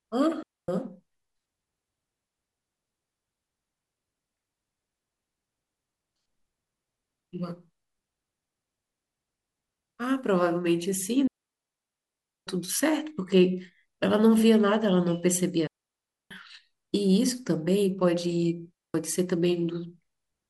aham. Uma- Ah, provavelmente sim, tudo certo, porque ela não via nada, ela não percebia E isso também pode Pode ser também